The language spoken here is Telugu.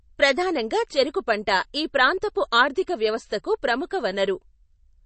ప్రధానంగా చెరకు పంట ఈ ప్రాంతపు ఆర్ధిక వ్యవస్థకు ప్రముఖ వనరు.